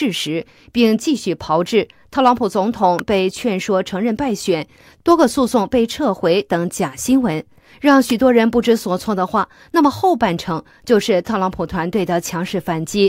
事实，并继续炮制特朗普总统被劝说承认败选、多个诉讼被撤回等假新闻。让许多人不知所措的话，那么后半程就是特朗普团队的强势反击，